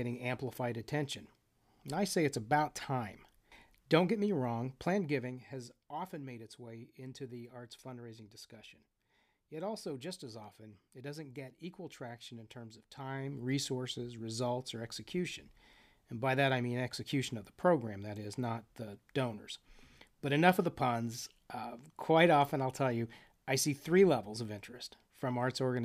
getting amplified attention. And I say it's about time. Don't get me wrong, planned giving has often made its way into the arts fundraising discussion. Yet, also, just as often, it doesn't get equal traction in terms of time, resources, results, or execution. And by that I mean execution of the program, that is, not the donors. But enough of the puns. Uh, quite often, I'll tell you, I see three levels of interest from arts